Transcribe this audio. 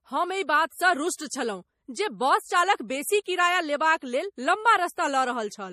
हम एहि बातसँ रुष्ट छलहुँ जे बस चालक बेसी किराया लेबाक लेल लम्बा रास्ता लऽ रहल छल।